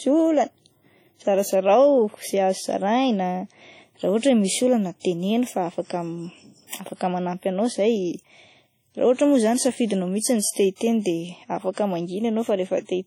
olana ,zarazarao izay azo zaraina ah, raha ohatra hoe misy olana teneno fa afaka manampy anao izay, raha ohatra mo zany safidinao mihitsy tsy te hiteny de afaka mangina ianao fa rehefa te